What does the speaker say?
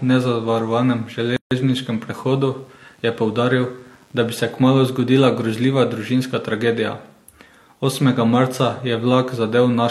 nezavarovanem železniškem prehodu, je poudaril, da bi se kmalu zgodila grozljiva družinska tragedija: 'Osmega marca je vlak zadel